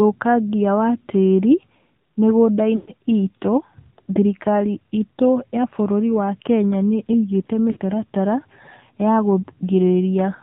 ũthũkangia wa tĩri, mĩgũnda-inĩ itũ, thirikari itũ ya bũrũri wa kenya nĩ ĩigĩte mĩtaratara ya kũgirĩrĩria